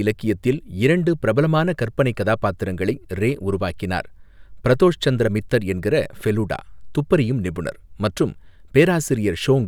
இலக்கியத்தில் இரண்டு பிரபலமான கற்பனை கதாபாத்திரங்களை ரே உருவாக்கினார் பிரதோஷ் சந்திர மித்தர் என்கிற ஃபெலுடா, துப்பறியும் நிபுணர், மற்றும் பேராசிரியர் ஷோங்கு,